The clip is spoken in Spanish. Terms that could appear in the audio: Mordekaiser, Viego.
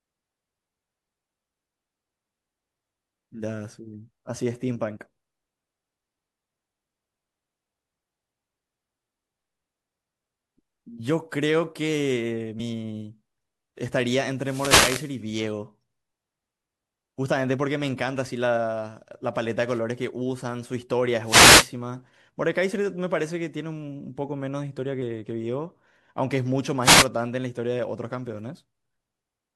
ya, su- así steampunk. Yo creo que mi estaría entre Mordekaiser y viego justamente porque me encanta así la, la paleta de colores que usan, su historia es buenísima. Mordekaiser me parece que tiene un, un poco menos de historia que, que viego aunque es mucho más importante en la historia de otros campeones.